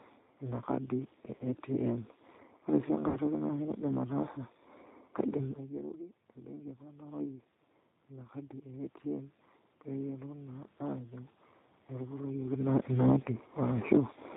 ina kadi e ATM ore sii enkae toki naaji naidim ataasa kaidim aigeroki embenki apa nayaiyie ina kadi e ATM pee eyiolou naa aajo etupurroyioki ina kadi arashu